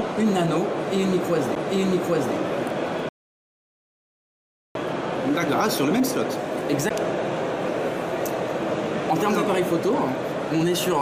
ou une nano et une micro SD. D'accord, sur le même slot. Exactement. En termes d'appareil photo, on est sur